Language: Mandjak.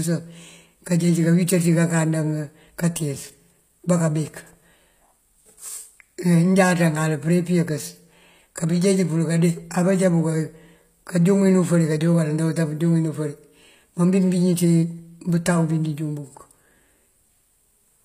kanjeej kawiţ ţí kankanda kantíis abá kabek. Injáaţa kaŋal përe pëyëkës kabí jeej pël kande. Abunjá kanjúŋi ufëri kanjabu kël ndawëtan pënjúŋi ufëri. Má mëmbí biñ ţí bëtaw bí ndinjúŋ bunk.